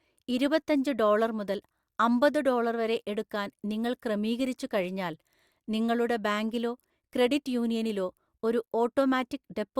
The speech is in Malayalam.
ഇരുപത്തഞ്ചു ഡോളര്‍ മുതൽ അമ്പതു ഡോളര്‍ വരെ എടുക്കാൻ നിങ്ങൾ ക്രമീകരിച്ചുകഴിഞ്ഞാൽ, നിങ്ങളുടെ ബാങ്കിലോ ക്രെഡിറ്റ് യൂണിയനിലോ ഒരു ഓട്ടോമാറ്റിക്